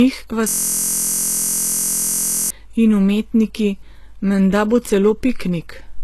njih vas in umetniki, menda bo celo piknik.